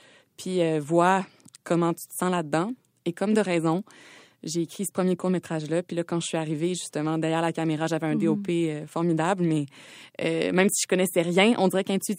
puis euh, vois comment tu te sens là-dedans. Et comme de raison, j'ai écrit ce premier court-métrage-là. Puis là, quand je suis arrivée, justement, derrière la caméra, j'avais un mm-hmm. DOP euh, formidable, mais même si je connaissais rien, on dirait